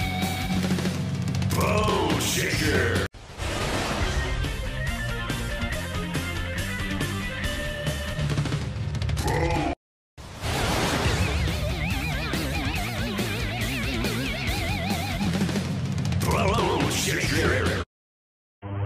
Stitcher. Stitcher.